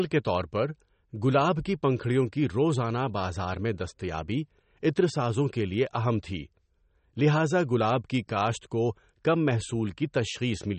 کے طور پر، گلاب کی پنکھڑیوں کی روزانہ بازار میں دستیابی عطر سازوں کے لیے اہم تھی، لہذا گلاب کی کاشت کو کم محصول کی تشخیص ملی۔